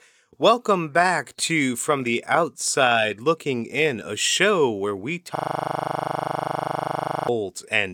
Welcome back to From the Outside Looking In, a show where we talk molds, and